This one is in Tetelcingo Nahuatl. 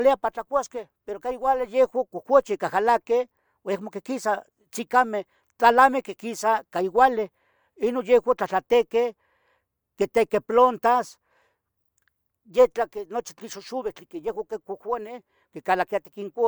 pa tlacuasqueh pe ica iuale yehoun cohcuchih, cahgalaque oun acmo. quequisah tzicameh Tlalameh quihquisah ica iuale, inun yehoun tlahtlatequeh quitequeh. plontas, yeh tla que, nuchi tle xoxuvic tli quiyehuan quicouhcounih. quicalaquiah itic incoyuc